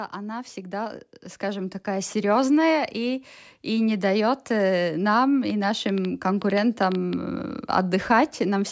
она всегда, скажем, такая серьезная и, и не дает э, нам и нашим конкурентам э, отдыхать. Нам